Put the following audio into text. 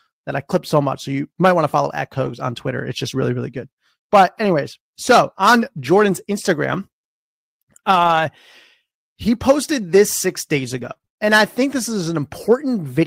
that I clip so much. So you might want to follow at Cogs on Twitter. It's just really, really good. But, anyways, so on Jordan's Instagram, uh, he posted this six days ago. And I think this is an important video.